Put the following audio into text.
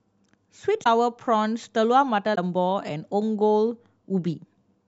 sweet and Sour Prawns Telur Mata Lembu and Ongol Ubi